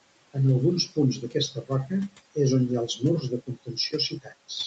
En alguns punts d'aquesta roca és on hi ha els murs de contenció citats.